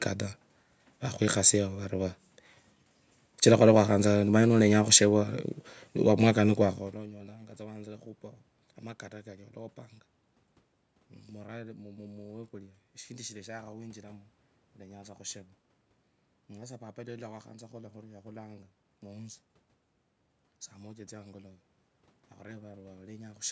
katsaa, vakhwikhasie yawee, kochaa, khali khwakhanzaa, manyo nolonyakhushavwa mwaka nikwakhanza, manyo nolonya khushavua mwaka nikwakhanza, onyolanga tsia watsire khupa makato kalia, olapanga shindu shilia shakhakhwichiramo olenyatsa khushavwa, sasa papa lwa yolola khwakhunza khukhola khurio yakhulanga mutsu, saa moja, tsia angotove, nakhureva ari